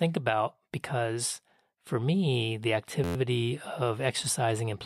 think about because for me, the activity of exercising and